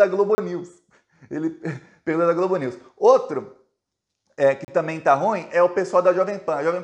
da Globo News. Ele perdeu da Globo News. Outro é, que também tá ruim é o pessoal da Jovem Pan. A Jovem